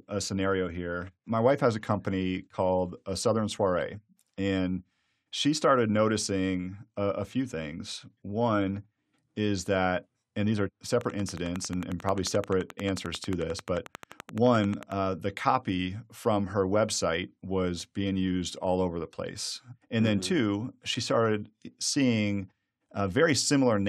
a scenario here. My wife has a company called a Southern Soiree, and she started noticing a, a few things. One is that, and these are separate incidents and, and probably separate answers to this, but one, uh, the copy from her website was being used all over the place. And then mm-hmm. two, she started seeing uh, very similar